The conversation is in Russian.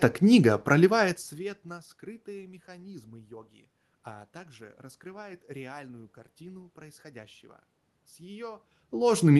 книга проливает свет на скрытые механизмы йоги, а также раскрывает реальную картину происходящего с ее ложными